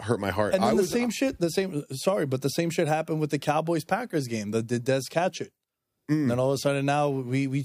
hurt my heart. And then I the was, same uh, shit, the same. Sorry, but the same shit happened with the Cowboys Packers game. The did Dez catch it? Mm. And then all of a sudden now we we